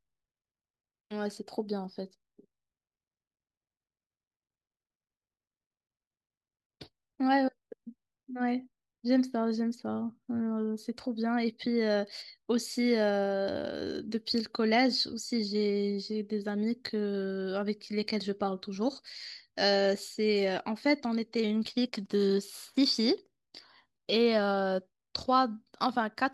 Ouais, c'est trop bien en fait. Ouais, Ouais, j'aime ça, j'aime ça. Euh, c'est trop bien. Et puis euh, aussi euh, depuis le collège aussi j'ai j'ai des amis que avec lesquels je parle toujours. Euh, c'est euh, en fait on était une clique de six filles et euh, trois enfin quatre